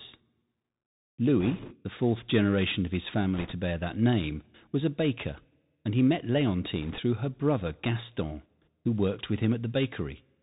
Louis, the fourth generation of his family to bear that name, was a baker and he met Leontine through her brother Gaston, who worked with him at the bakery.